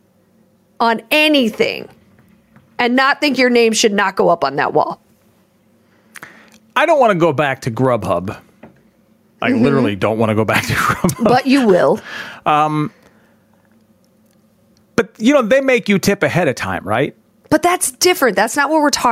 on anything, and not think your name should not go up on that wall. I don't want to go back to Grubhub. I mm-hmm. literally don't want to go back to Grubhub. But you will. Um, but you know they make you tip ahead of time, right? But that's different. That's not what we're talking